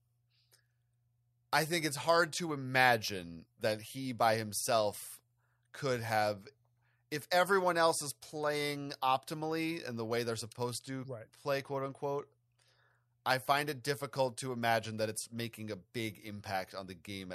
I think it's hard to imagine that he by himself could have if everyone else is playing optimally and the way they're supposed to right. play, quote unquote, I find it difficult to imagine that it's making a big impact on the game